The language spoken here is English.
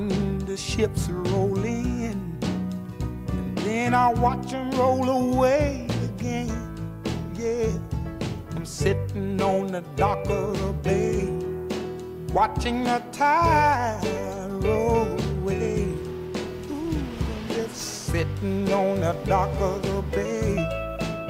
the ships roll in, and then I'll watch them roll away again. Yeah, I'm sitting on the dock of the bay, watching the tide. sitting on the dock of the bay,